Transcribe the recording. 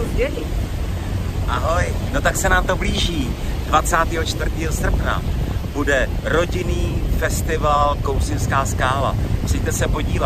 sdělit. Ahoj, no tak se nám to blíží. 24. srpna bude rodinný festival Kousinská skála. Přijďte se podívat,